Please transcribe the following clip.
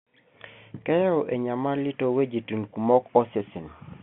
keyau enyamali toweujitin kumok osesen.